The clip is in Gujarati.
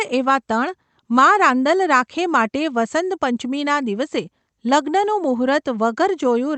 એવાતણ, માઁ રાંદલ રાખે માટે વસંતપંચમીના દિવસે લગ્નનું મુહૂર્ત વગર જોયું